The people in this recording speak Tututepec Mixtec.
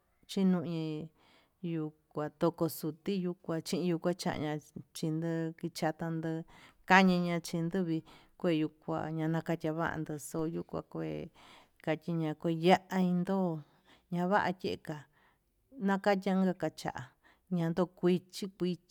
chiñuñi, yuu kua xoto chi nimachi yuu kua chaña chindoki chatando kañiña chinduvi kue yuu kua nakachivando toyuka kué, kachiña kue ya'a indo'o ña'a va'a yeka nakachenka kacha'a ñandon kuichi kuchi